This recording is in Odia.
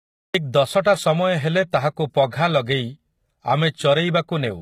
ଠିକ୍ ଦଶଟା ସମୟ ହେଲେ ତାହାକୁ ପଘା ଲଗେଇ ଆମେ ଚରେଇବାକୁ ନେଉ।